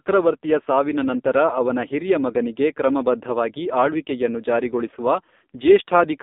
ಚಕ್ರವರ್ತಿಯ ಸಾವಿನ ನಂತರ ಅವನ ಹಿರಿಯ ಮಗನಿಗೆ ಕ್ರಮಬದ್ಧವಾಗಿ ಆಳ್ವಿಕೆಯನ್ನು ಜಾರಿಗೊಳಿಸುವ, ಜ್ಯೇಷ್ಠಾಧಿಕಾರದ